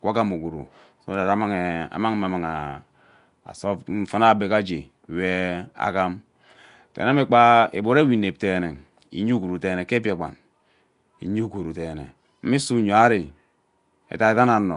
agham ugwuru so that ammang ee ammang me aa solve ufuna gbegia gee we agham then ame kga igwuru ewe inep deene ke biakpan iye ugwuru deene mmisu yioari edaidan ano